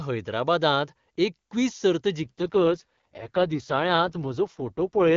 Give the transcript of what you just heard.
हैदराबादांत एक क्विझ सर्त जिखतकच एका दिसाळ्यांत म्हजो फोटो पळयलो